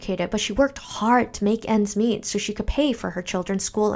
educated, but she worked hard to make ends meet so she could pay for her children's schooling.